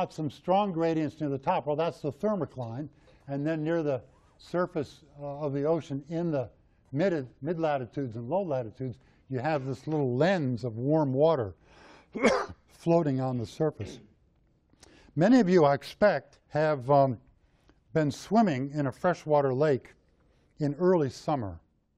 some strong gradients near the top. Well, that's the thermocline. And then near the surface uh, of the ocean in the mid, mid latitudes and low latitudes, you have this little lens of warm water floating on the surface. Many of you, I expect, have um, been swimming in a freshwater lake in early summer.